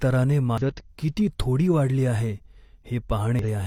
माझी बचत किती थोडी वाढली आहे हे पाहणे